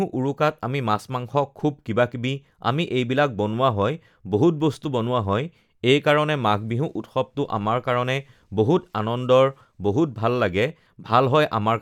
উৰুকাত আমি মাছ মাংস খুব কিবা কিবি আমি এইবিলাক বনোৱা হয় বহুত বস্তু বনোৱা হয় এইকাৰণে মাঘবিহু উৎসৱটো আমাৰ কাৰণে বহুত আনন্দৰ, বহুত ভাল লাগে, ভাল হয় আমাৰ